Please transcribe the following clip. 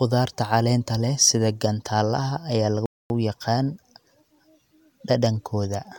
Khudaarta caleenta leh sida gantaalaha ayaa lagu yaqaan dhadhankooda.